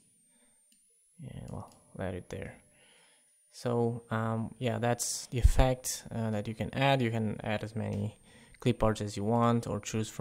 yeah well let it there so um, yeah that's the effect uh, that you can add you can add as many clip art as you want or choose